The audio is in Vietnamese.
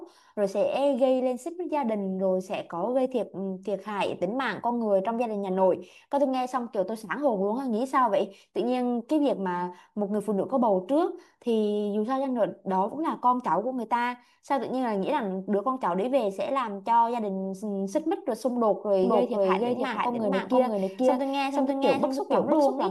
rồi sẽ gây lên xích mích gia đình rồi sẽ có gây thiệt ừ, thiệt hại tính mạng con người trong gia đình nhà nội. Các tôi nghe xong kiểu tôi sáng hồn luôn á, nghĩ sao vậy? Tự nhiên cái việc mà một người phụ nữ có bầu trước thì dù sao chăng nữa đó cũng là con cháu của người ta sao tự nhiên là nghĩ rằng đứa con cháu đấy về sẽ làm cho gia đình s- xích mích rồi xung đột rồi gây thiệt hại đến mạng con người này kia xong tôi nghe xong tôi kiểu bức xúc lắm luôn ý